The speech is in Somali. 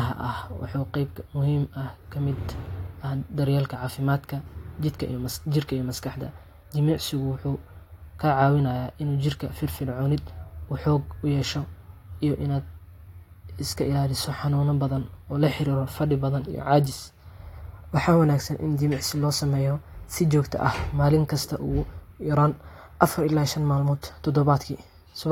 ah waa qayb muhiim ah oo ka mid ah daryeelka caafimaadka jidhka iyo maskaxda. Jimicsigu wuxuu kaa caawinayaa in jidhkaagu firfircoonaado, uu xoog yeesho, iyo in aad iska ilaaliso xanuuno badan oo la xiriira fadhi badan iyo caajis. Waxaa wanaagsan in jimicsiga loo sameeyo si joogto ah, maalin kasta ama ugu yaraan afar ila shan maalmood toddobaadkii. Subax